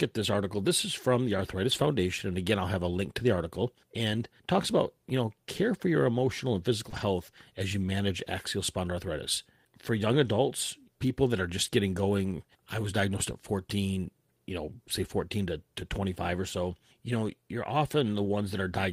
at this article. This is from the Arthritis Foundation, and again, I'll have a link to the article. And talks about you know care for your emotional and physical health as you manage axial spondyloarthritis for young adults, people that are just getting going. I was diagnosed at 14 you know, say 14 to, to 25 or so, you know, you're often the ones that are